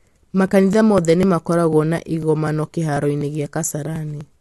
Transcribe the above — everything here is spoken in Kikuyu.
makanitha mothe nĩ makoragwo na igomano kĩharo-inĩ kĩa kasarani